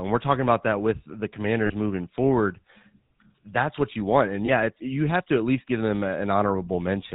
And we're talking about that with the commanders moving forward. That's what you want. And yeah, it's you have to at least give them a, an honorable mention.